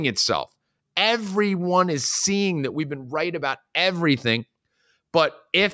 itself. Everyone is seeing that we've been right about everything. But if